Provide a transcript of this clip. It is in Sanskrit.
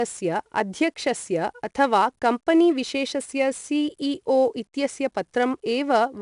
अध्यक्षस्य अथ वा कम्पनी विशेषस्य सि.ई.ओ. इत्यस्य पत्रम् एव